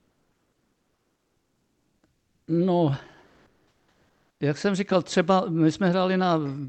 No, jak jsem říkal, třeba my jsme hráli na,